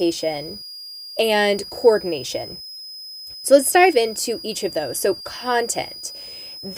communication, and coordination. So let's dive into each of those. So, content.